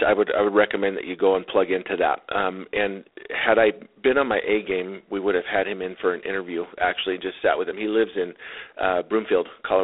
I would I would recommend that you go and plug into that. Um, and had I been on my A game, we would have had him in for an interview. Actually, just sat with him. He lives in uh, Broomfield,